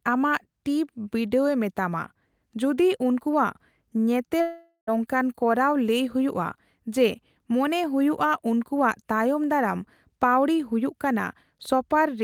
ᱟᱢᱟᱜ ᱴᱤᱯ ᱵᱤᱰᱟᱹᱣᱮ ᱢᱮᱛᱟᱢᱟ, ᱡᱩᱫᱤ ᱩᱱᱠᱩᱣᱟᱜ ᱧᱮᱛᱮᱞ ᱱᱚᱝᱠᱟᱱ ᱠᱚᱨᱟᱣ ᱞᱟᱹᱭ ᱦᱩᱭᱩᱜᱼᱟ ᱡᱮ ᱢᱚᱱᱮ ᱦᱩᱭᱩᱜᱼᱟ ᱩᱱᱠᱩᱣᱟᱜ ᱛᱟᱭᱚᱢᱫᱟᱨᱟᱢ ᱯᱟᱹᱣᱲᱤ ᱦᱩᱭᱩᱜ ᱠᱟᱱᱟ ᱥᱚᱯᱟᱨᱚ